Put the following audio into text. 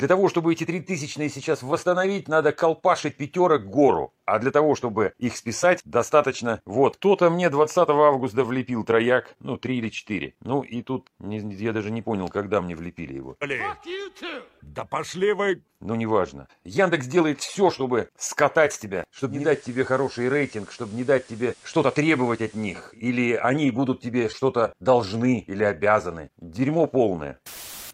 Для того, чтобы эти три тысячные сейчас восстановить, надо колпашить пятерок гору. А для того, чтобы их списать, достаточно... Вот, кто-то мне 20 августа влепил трояк, ну, три или четыре. Ну, и тут не, я даже не понял, когда мне влепили его. Да пошли вы... Ну, неважно. Яндекс делает все, чтобы скатать с тебя, чтобы не дать тебе хороший рейтинг, чтобы не дать тебе что-то требовать от них. Или они будут тебе что-то должны или обязаны. Дерьмо полное.